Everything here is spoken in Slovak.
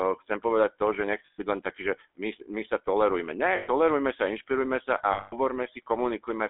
chcem povedať to, že nechcem byť len taký, že my, my sa tolerujme. Ne, tolerujme sa, inšpirujme sa a hovorme si, komunikujme